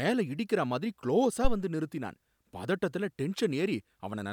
மேல இடிக்கிற மாதிரி க்ளோஸா வந்து நிறுத்தினான்! பதட்டத்துல டென்ஷன் ஏறி அவன